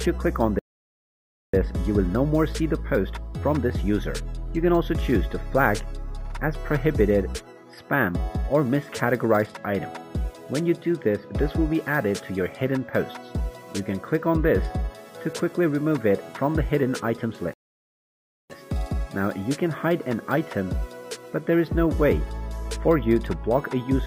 you click on this, you will no more see the post from this user. You can also choose to flag as prohibited, spam or miscategorized item. When you do this, this will be added to your hidden posts. You can click on this to quickly remove it from the hidden items list. Now you can hide an item, but there is no way for you to block a user